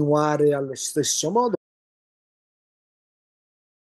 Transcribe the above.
continuare allo stesso modo,